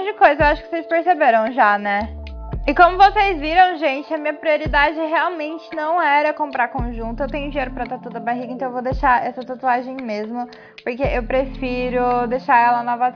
de coisa. Eu acho que vocês perceberam já, né? E como vocês viram, gente, a minha prioridade realmente não era comprar conjunto. Eu tenho dinheiro pra tatu da barriga, então eu vou deixar essa tatuagem mesmo, porque eu prefiro deixar ela no avatar,